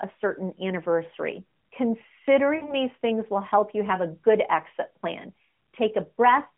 a certain anniversary. Considering these things will help you have a good exit plan. Take a breath